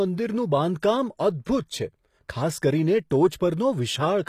મંદિરનું બાંધકામ અદભૂત છે, ખાસ કરીને ટોચ પરનો વિશાળ